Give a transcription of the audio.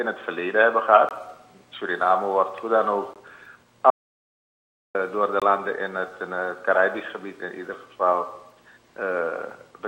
in het verleden hebben gehad. Suriname wordt hoe dan ook door de landen in het, in het Caribisch gebied in ieder geval eh,